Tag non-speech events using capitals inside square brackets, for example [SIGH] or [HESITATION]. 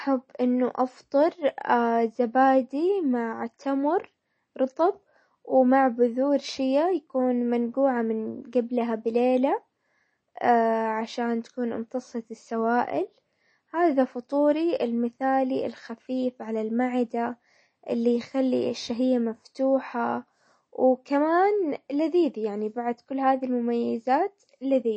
انه افطر [HESITATION] زبادي مع التمر رطب ومع بذور شيا يكون منقوعة من قبلها بليلة [HESITATION] عشان تكون امتصت السوائل. هذا فطوري المثالي، خفيف على المعدة، اللي يخلي الشهية مفتوحة، وكمان لذيذ يعني بعد كل هذي المميزات لذيذ.